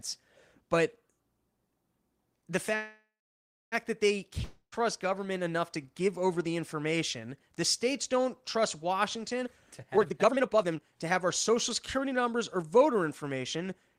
But the fact that they can't trust government enough to give over the information. The states don't trust Washington or the that. government above them to have our social security numbers or voter information.